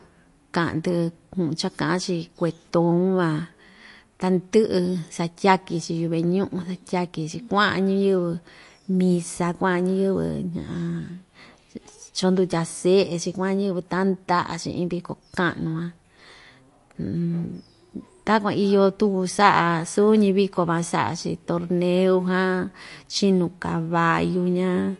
kaꞌandɨ kun cha kaꞌan‑chi kueton van tandɨꞌɨ satraki yuꞌu veꞌe ñuꞌun satyakɨ‑chɨ kuaꞌan ñiyɨvɨ misa kuaꞌan ñiyɨvɨ chondutya seꞌe‑chi kuaꞌan ñiyɨvɨ tandaꞌa‑chi iin viko kaꞌnu van takuan iyo tuku saꞌa suu‑ñi viko van saꞌa‑chi torneo chinu caballu xinña